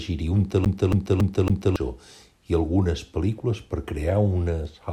afegir-hi un televisor i algunes pel·lícules per crear una